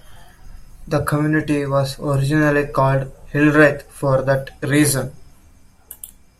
The community was originally called Hildreth for that reason.